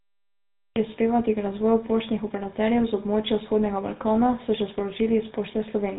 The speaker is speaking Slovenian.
Slovenije prispevati k razvoju poštnih operaterjev z območja vzhodnega Balkana, so še sporočili iz Pošte Slovenije.